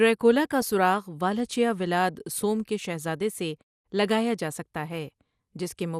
Dracula کا سراغ Wallachia Vlad سوم کے شہزادے سے لگایا جا سکتا ہے، جس کے